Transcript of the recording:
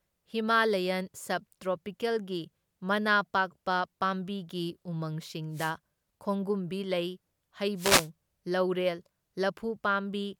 Himalayan ꯁꯕ ꯇ꯭ꯔꯣꯄꯤꯀꯦꯜꯒꯤ ꯃꯅꯥ ꯄꯥꯛꯄ ꯄꯥꯝꯕꯤꯒꯤ ꯎꯃꯪꯁꯤꯡꯗ ꯈꯣꯡꯒꯨꯝꯕꯤ ꯂꯩ, ꯍꯩꯕꯣꯡ, ꯂꯧꯔꯦꯜ, ꯂꯐꯨ ꯄꯥꯝꯕꯤ,